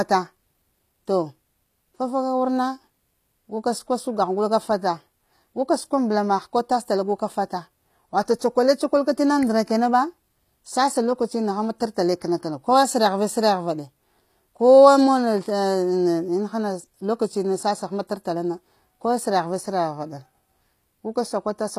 fatta toh fafaka wurna guka suka ta sugarha guka fata guka sukata mbalamaha guka fata atorh chakule chakolka tinna udara kenanba sasa lokacmi hama tartallatan kana kowa shirahava shirahade kowa monota lokocimi sasaha hama tar tallana kowa shirahave shirahvade guka shakuta